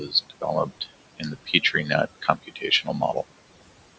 developed in the Petri net computational model.